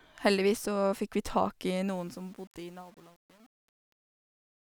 Heldigvis så fikk vi tak i noen som bodde i nabolandsbyen som kunne kjøre oss til den